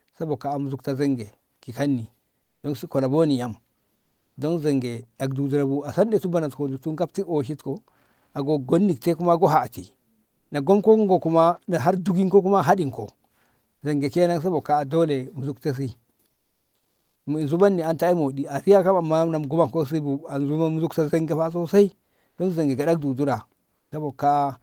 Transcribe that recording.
sabo ka'a mu zukto zonge ki kanni dan si kola boni yam dan si zonge a sanɗetu bananko duti gabti oshinko a go gonni ki te kuma gonni hati na gom ngo ma dukinko kuma haɗin ko zonge kenan sabo kaa'a dole mu zukte si mu zubanni anta ai moɗi a riya kam amma na mu gomanko ki si bu a zuban mu amma mu zukte zonge sosai dan zonge gyaɗak dudura nabo ka